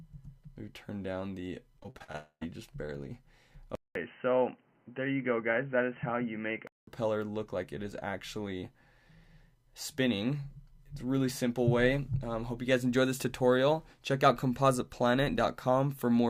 we turn down the opacity just barely. Okay, so there you go, guys. That is how you make a propeller look like it is actually spinning it's a really simple way. Um, hope you guys enjoy this tutorial. Check out compositeplanet.com for more